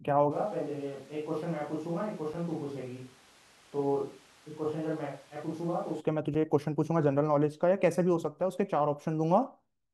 क्या होगा पहले एक क्वेश्चन मैं पूछूंगा एक क्वेश्चन तू पूछेगी तो क्वेश्चन जब मैं मैं पूछूंगा तो उसके मैं तुझे क्वेश्चन पूछूंगा जनरल नॉलेज का या कैसे भी हो सकता है उसके चार ऑप्शन दूंगा